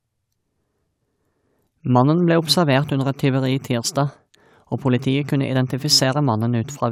Mannen ble observert under et tyveri tirsdag og politiet kunne identifisere mannen ut fra